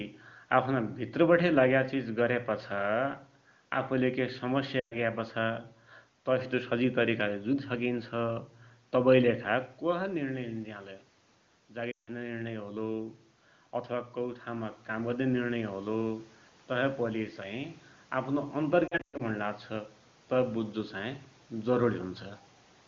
आफ्ना भित्रबठे लाग्या चिज गर्यापाछा आफुले केइ समस्या आइग्यापाछा तै सित सजि तरिकाले जुधि सकिन्छ, तवैकिलेखा कसै निर्णय लिन्ज्यालै, जागीर खन्या निर्णय होलो, अथवा कोइ ठाउँमा काम गद्या निर्णय होलो तै है पैल्ली आफ्नो अन्तरग्यान कि भुण्णाछ, तै वुज्जु चाही जरुरी हुन्छ ।